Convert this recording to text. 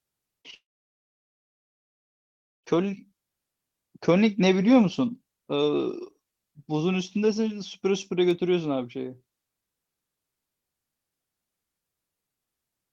Hiç Curling, curling ne biliyor musun? E, buzun üstündesin süpüre süpüre götürüyorsun abi şeyi.